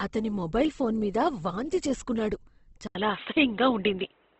అతని mobile phone మీద వాంతి చేసుకున్నాడు. చాలా అసహ్యంగా ఉండింది.